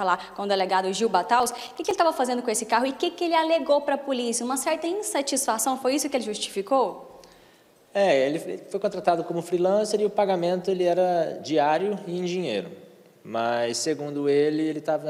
falar com o delegado Gil Bataus. O que, que ele estava fazendo com esse carro e o que, que ele alegou para a polícia? Uma certa insatisfação, foi isso que ele justificou? É, ele foi contratado como freelancer e o pagamento ele era diário e em dinheiro. Mas, segundo ele, ele estava